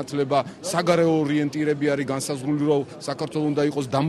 განათლება, საგარეო ორიენტირები არის განსაზღვრული, რომ საქართველო უნდა იყოს